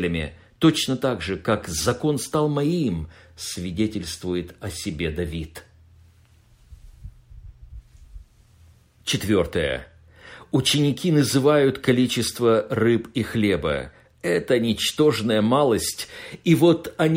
Точно так же, как закон стал моим, свидетельствует о себе Давид. Четвертое. Ученики называют количество рыб и хлеба. Это ничтожная малость, и вот они